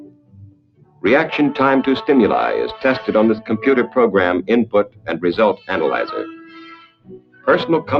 reaction time to stimuli is tested on this computer program input and result analyzer. Personal